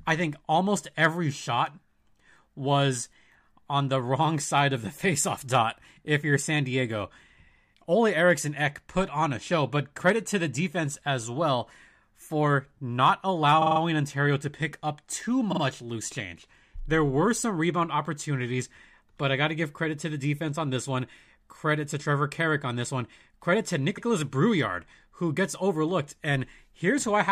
I think almost every shot was on the wrong side of the faceoff dot if you're San Diego. Olle Eriksson Ek put on a show, but credit to the defense as well for not allowing Ontario to pick up too much loose change. There were some rebound opportunities, but I got to give credit to the defense on this one, credit to Trevor Carrick on this one, credit to Nikolas Brouillard, who gets overlooked. And here's who I have